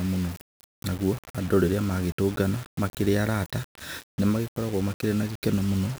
mũno, naguo andũ rĩrĩa magĩtũngana makĩrĩ arata nĩmagĩkoragwo makĩrĩ na gĩkeno mũno,